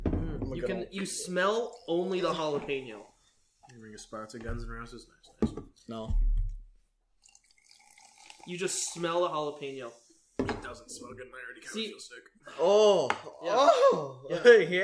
Mm, You can you smell only the jalapeno. You bring a spot to Guns N' Roses. Nice, nice. No. You just smell the jalapeno. It doesn't smell good. I already kind of feel sick. Oh. Oh. Yeah.